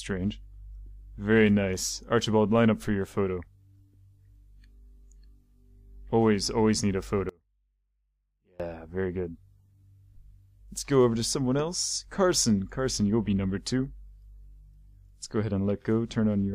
strange. Very nice. Archibald, line up for your photo. Always, always need a photo. Yeah, very good. Let's go over to someone else. Carson. Carson, you'll be number two. Let's go ahead and let go. Turn on your